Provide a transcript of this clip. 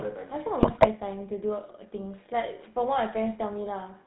last time got more spare time to do things like from what my parents tell me lah